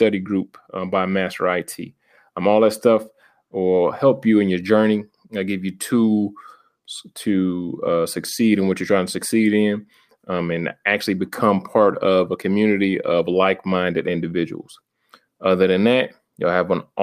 Study Group uh, by Master IT. Um, all that stuff will help you in your journey. I give you tools to uh, succeed in what you're trying to succeed in um, and actually become part of a community of like minded individuals. Other than that, y'all have an